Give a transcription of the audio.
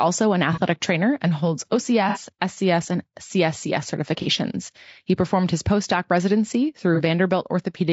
also an athletic trainer and holds OCS, SCS, and CSCS certifications. He performed his postdoc residency through Vanderbilt Orthopedic